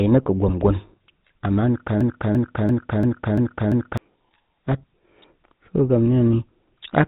nə kə gomgon. Ama kanzum ah. So gamni ani